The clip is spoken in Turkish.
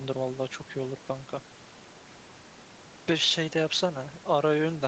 vallahi çok iyi olur kanka. Bir şey de yapsana. Ara öğün de